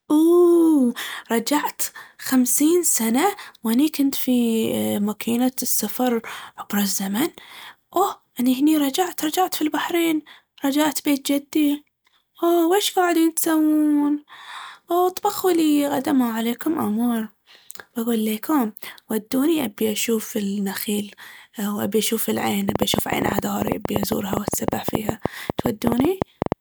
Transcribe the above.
أووو رجعت خمسين سنة وأني كنت في أ- مكينة السفر عبر الزمن؟ أوه! أني هني رجعت رجعت في البحرين رجعت بيت جدي! أووه ويش قاعديت تسوون؟ أووه اطبخوا ليي غدا مع عليكم أمر. باقول ليكم، ودوني ابي اشوف النخيل وابي اشوف العين ابي اشوف عين عذاري ابي ازورها واتسبح فيها. تودوني؟